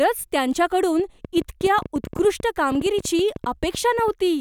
खरंच त्यांच्याकडून इतक्या उत्कृष्ट कामगिरीची अपेक्षा नव्हती.